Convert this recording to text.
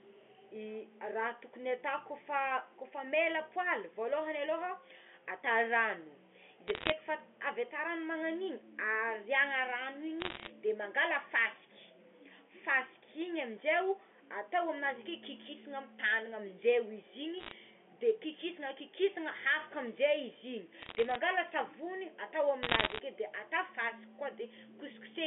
Ny raha tokony ataoko fa kôfa may ny lapoaly voalohagny aloha atao rano izy avike kôfa avy ata rano magnagn'igny ariàgna rano igny de mangala fasiky, fasiky igny aminjeo atao aminazy keo kikisana amy tagnagna aminjeo izy igny de kikisana kikisana hafaka aminje izy igny de mangala savony atao aminazy akeo de atao fasiky koa de kosokosehigna